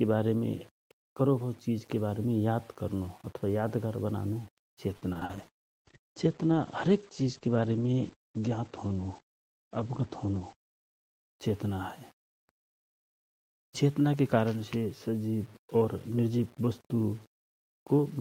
बारेमा कारो भौ चिजके बारेमे याद करनो यादगार बनानो चेतना हए । चेतना हरेक चिजके बारेमे ज्ञात होनो ,अवगत होना, चेतना हए, चेतना के कारणा से सजिव और निर्जिव को